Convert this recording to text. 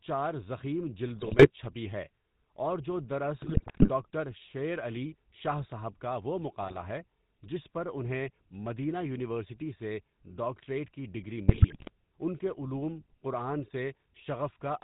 چار ضخیم جلدوں میں چھپی ہے اور جو دراصل ڈاکٹر شیر علی شاه صاحب کا وہ مقالہ ہے جس پر انہیں مدینہ یونیورسٹی سے ڈاکٹریٹ کی ڈگری ملی ان کے علوم قرآن سے شغف کا